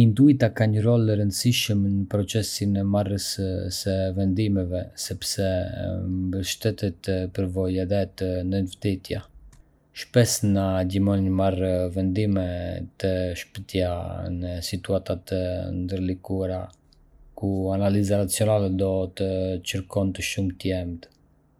Intuita ka një rol të rëndësishëm në procesin e marrjes së vendimeve, sepse mbështetet te përvoja edhe te nënvetëdija. Shpesh na ndihmon me marrë vendime të shpejta në situata të ndërlikuara, ku analiza racionale do të kërkonte shumë tiemp.